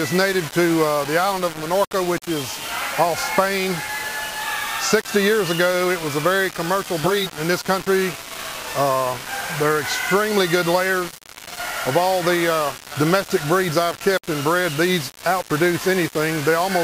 is native to uh, the island of Minorca, which is off Spain. 60 years ago, it was a very commercial breed in this country. Uh, they're extremely good layers. Of all the uh, domestic breeds I've kept and bred, these outproduce anything. They almost